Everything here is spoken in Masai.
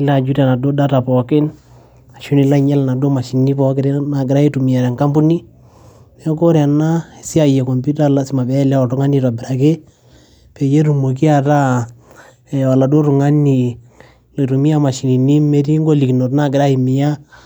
nilo ajut enaduo data pookin ashu nilo ainyial inaduo mashinini pookin nagirae aitumia tenkampuni neeku ore ena esiai e computer lasima peelewa oltung'ani aitobiraki peyie etumoki ataa oladuo tung'ani loitumia imashinini metii ingolikinot nagira aiyimia